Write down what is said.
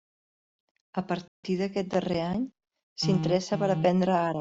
A partir d'aquest darrer any s'interessa per aprendre àrab,